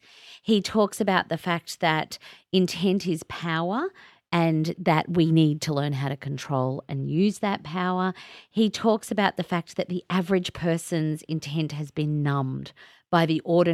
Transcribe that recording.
He talks about the fact that intent is power and that we need to learn how to control and use that power. He talks about the fact that the average person's intent has been numbed by the